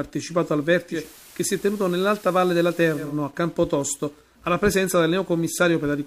partecipato al vertice che si è tenuto nell'alta valle della Terno, a Campotosto, alla presenza del neocommissario per la